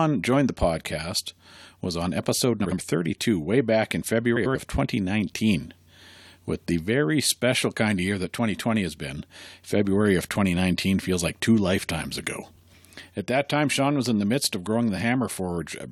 joined the podcast was on episode number 32, way back in February of 2019. With the very special kind of year that 2020 has been, February of 2019 feels like two lifetimes ago. At that time, Shawn was in the midst of growing the Hammerforge